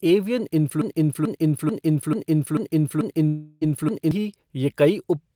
avian influenza ही ये कई